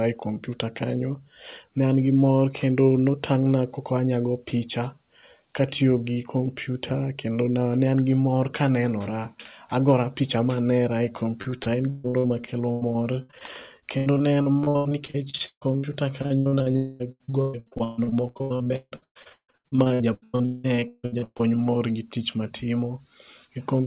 e kompiuta kanyo. Ne an gi mor kendo notang'na koko anya go picha kataiyogi kompiuta kendo ne an gi mor kanenora, agora picha manera e kompiuta en gimoro makelo mor kendo ne en mor nikech kompiuta kanyo nanya go e kwano moko maber ma japuonj ne kendo japuonj mor gi tich matimo. E